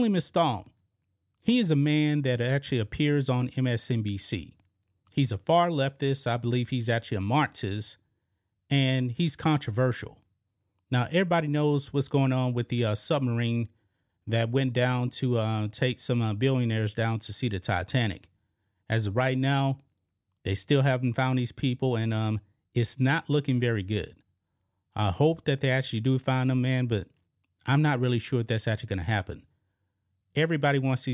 Mystal, he is a man that actually appears on MSNBC. He's a far leftist. I believe he's actually a Marxist, and he's controversial. Now, everybody knows what's going on with the uh, submarine that went down to uh, take some uh, billionaires down to see the Titanic. As of right now, they still haven't found these people, and um, it's not looking very good. I hope that they actually do find them, man, but I'm not really sure if that's actually going to happen. Everybody wants these